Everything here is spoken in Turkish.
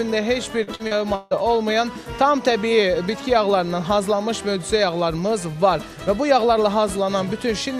heç bir kimyəvi maddə olmayan tam təbii bitki yağlarından hazırlanmış möcüzə yağlarımız var. Və bu yağlarla hazırlanan bütün